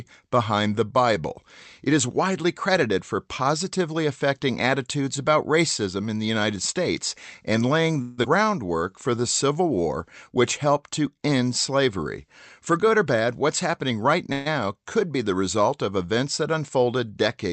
behind the Bible. It is widely credited for positively affecting attitudes about racism in the United States and laying groundwork for the Civil War, which helped to end slavery. For good or bad, what's happening right now could be the result of events that unfolded decades